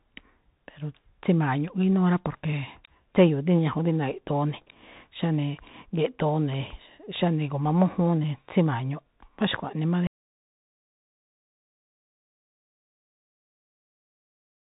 tsíma̱ñuꞌ ngínúú rá, porque tséyo̱o̱ díni ñajuun dí na̱ge̱ꞌdoo ne̱, xáne géꞌdoo ne̱, xáne gu̱mamújúun ne̱, tsíma̱ñuꞌ. Mbá xkuaꞌnii má dí